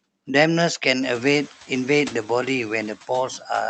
dampness can invade the body when the pores are